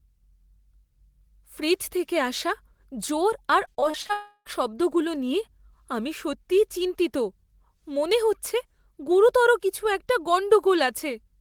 Fridge থেকে আসা জোর আর অস্বাভাবিক শব্দগুলো নিয়ে আমি সত্যিই চিন্তিত, মনে হচ্ছে গুরুতর কিছু একটা গণ্ডগোল আছে।